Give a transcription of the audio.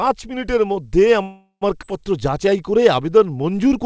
পাঁচ মিনিটের মধ্যে আমার কাগজপত্র যাচাই করে আবেদন মঞ্জুর